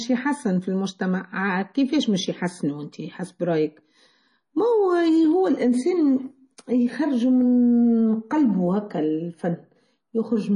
شي يحسن في المجتمع عاا كيفاش مش يحسنوا انتي حسب رأيك هو الإنسان يخرج من قلبه هاكه الفرد يخرج